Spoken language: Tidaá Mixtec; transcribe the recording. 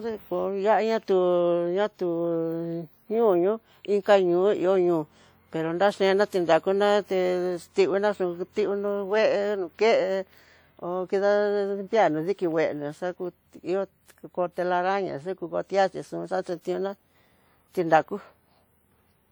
kudiko ñaña tuú ñoño inka ñoo ihó ñoo, pero naxhena tinraku nate tinguina xú tiuno ngue no ke, hókeda di'á no diki ngueno xaku ihó ko telaraña xakukutiaxi xon xaxhitiona ti nraku.